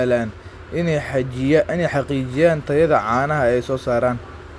dadaalaan inay xaqiijiyaan tayada caanaha ay soo saaraan.